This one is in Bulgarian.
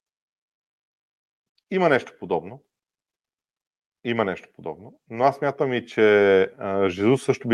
Има нещо подобно. Има нещо подобно. Но аз смятам и, че Жезус също би могъл